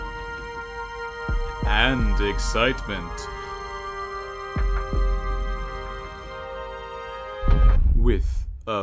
and excitement. With a